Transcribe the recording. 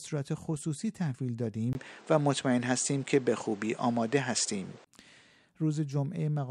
صورت خصوصی تحویل دادیم و مطمئن هستیم که به خوبی آماده هستیم روز جمعه